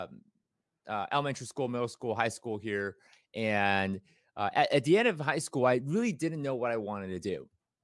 uh, elementary school, middle school, high school here. And uh, at, at, the end of high school, I really didn't know what I wanted to do.